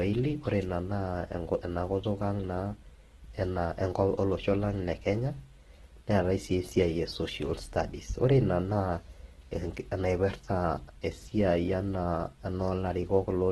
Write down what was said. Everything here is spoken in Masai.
kiswahili , ore ina naa ena kutuk ang enaa enko olosho lang le kenya , neetae sii esiai esocial stuies, ore ina naa enaiprta esiai anaa enoolarikok